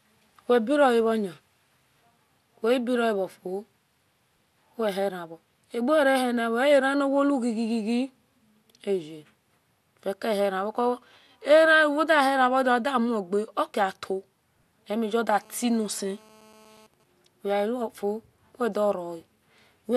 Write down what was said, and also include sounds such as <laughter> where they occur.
webiroavoni webiroavofo weheravo ageuwerahierun earanawougi yi yi eye fikohiravo <hesitation> unahirao onmuge okiato emige datienise weiwo fio wedoroa